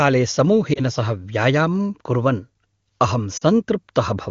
समूहेन सह व्यायामं कुर्वन् अहं सन्तृप्तः